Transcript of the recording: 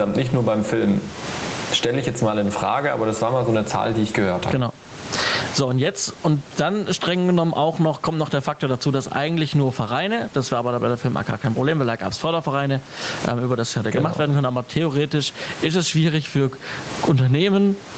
nicht nur beim Film. Stelle ich jetzt mal in Frage, aber das war mal so eine Zahl, die ich gehört habe. Genau. So, und jetzt, und dann streng genommen auch noch, kommt noch der Faktor dazu, dass eigentlich nur Vereine, das war aber bei der Film AK kein Problem, weil da gab es Fördervereine, ähm, über das hätte genau. gemacht werden können, aber theoretisch ist es schwierig für Unternehmen,